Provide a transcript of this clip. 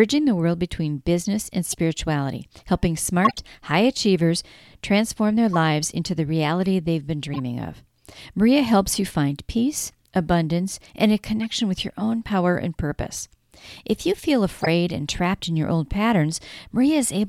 bridging the world between business and spirituality, helping smart, high achievers transform their lives into the reality they've been dreaming of. Maria helps you find peace, abundance, and a connection with your own power and purpose. If you feel afraid and trapped in your old patterns, Maria is able